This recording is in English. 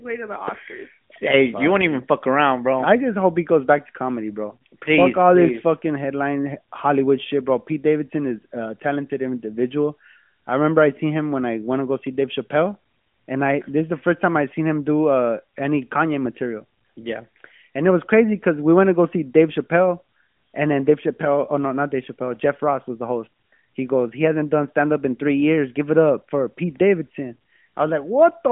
way to the Oscars. Hey, Fuck. you won't even fuck around, bro. I just hope he goes back to comedy, bro. Please, fuck all please. this fucking headline Hollywood shit, bro. Pete Davidson is a talented individual. I remember I seen him when I went to go see Dave Chappelle, and I this is the first time I seen him do uh, any Kanye material. Yeah, and it was crazy because we went to go see Dave Chappelle, and then Dave Chappelle, oh no, not Dave Chappelle, Jeff Ross was the host. He goes, he hasn't done stand up in three years. Give it up for Pete Davidson. I was like, what